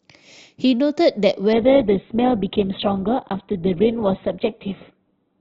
he noted that whether the smell became stronger after the rain was subjective